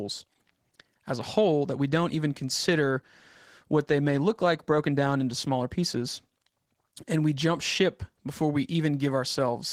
as a whole that we don't even consider what they may look like broken down into smaller pieces, and we jump ship before we even give ourselves